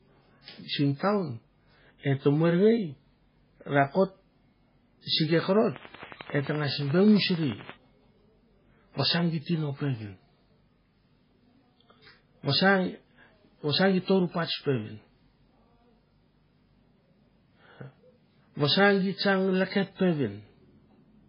sim taun et morngei rakot sike korot et ngas vemusuri vasa gi tino peven vas gi tour pats peven,